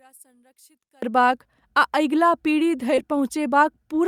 संरक्षित करबाक आ अगिला पीढ़ी धरि पहुँचयबाक पूरा